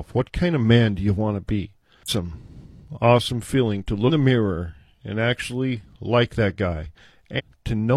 What kind of man do you want to be? awesome, awesome feeling to look the mirror and actually like that guy to know